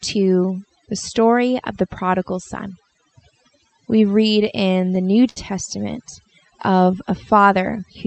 to the story of the prodigal son. We read in the New Testament of a father